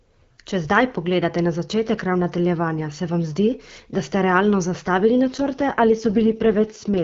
Če zdaj pogledate na začetek ravnateljevanja, se vam zdi, da ste realno zastavili načrte ali so bili preveč smeli?